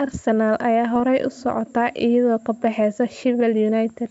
Arsenal ayaa horay u socota iyadoo ka baxaysa Sheffield United.